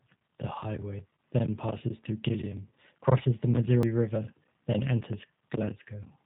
The highway then passes through Gilliam, crosses the Missouri River, then enters Glasgow.